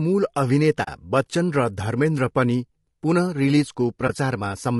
मूल अभिनेता बच्चन र धर्मेन्द्र पनि पुन रिलिजको प्रचारमा